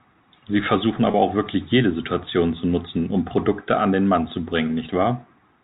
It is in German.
Sie versuchen aber auch wirklich jede Situation zu nutzen, um Produkte an den Mann zu bringen, nicht wahr?